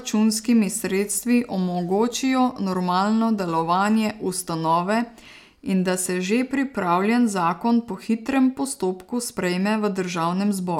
proračunskimi sredstvi omogočijo normalno delovanje ustanove in da se že pripravljen zakon po hitrem postopku sprejme v državnem zboru.